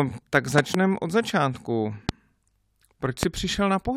tak začneme od začátku. Proč jsi přišel na pohovor